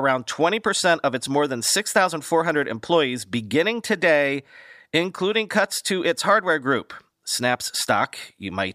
around 20% of its more than 6,400 employees beginning today, including cuts to its hardware group. Snap's stock, you might